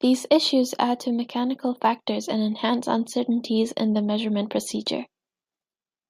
These issues add to mechanical factors and enhance uncertainties in the measurement procedure.